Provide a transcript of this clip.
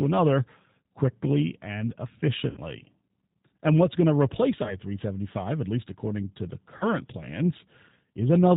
another quickly and efficiently. And what's going to replace 375, at least according to the current plans, is another